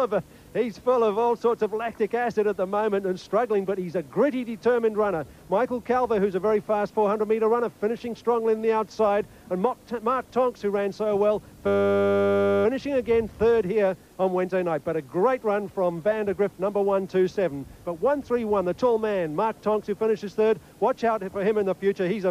of a, He's full of all sorts of lactic acid at the moment and struggling, but he's a gritty, determined runner. Michael Calver, who's a very fast 400-metre runner, finishing strongly in the outside, and Mark Tonks, who ran so well, finishing again third here on Wednesday night. But a great run from Vandergrift, number 127. But 131, the tall man, Mark Tonks, who finishes third. Watch out for him in the future. He's a